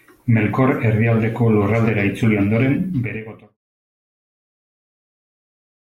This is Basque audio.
Melkor Erdialdeko Lurraldera itzuli ondoren bere gotorleku nagusi bihurtu zen.